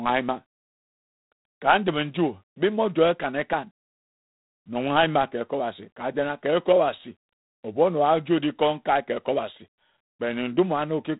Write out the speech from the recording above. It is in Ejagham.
ayima ka ndipe-nju mbim emojoer ekanekon nonga ayima ke ekuasi kajena ke ekuasi ebu onogha oji kor nkae ke ekuasi kpe nne ndum na okikor